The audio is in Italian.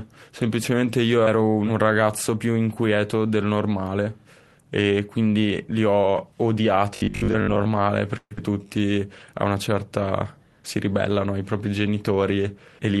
semplicemente io ero un ragazzo più inquieto del normale e quindi li ho odiati più del normale perché tutti a una certa si ribellano ai propri genitori e li